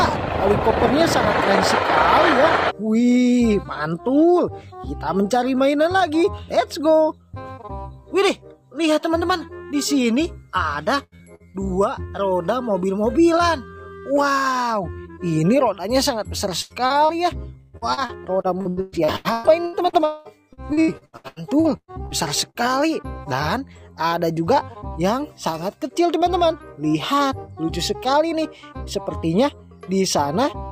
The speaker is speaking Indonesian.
helikopternya sangat keren sekali ya. Wih, mantul. Kita mencari mainan lagi. Let's go. Wih deh, lihat teman-teman. Di sini ada dua roda mobil-mobilan. Wow, ini rodanya sangat besar sekali ya. Wah, roda mobil siapa ini teman-teman? Wih, mantul, besar sekali. Dan ada juga yang sangat kecil, teman-teman. Lihat, lucu sekali nih. Sepertinya di sana